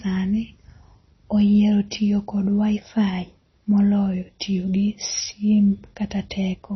sani oyiero tiyo kod wifi moloyo tiyo gi sim kata teko